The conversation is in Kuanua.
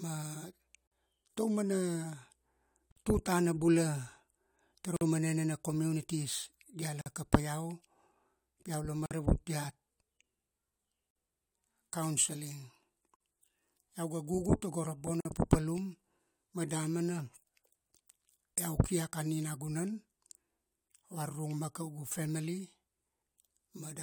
ma taumana tutana bula tara umana enena communities, dia la kapaia iau pi iau la maravut diat, councelling. Iau ga gugu tago ra bo na papalum ma damana iau ki akani nagunan, varurung ma kaugu family, ma